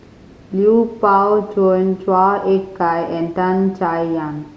Lui Pao Chuen Chua Ek Kay and Tan Chay Yan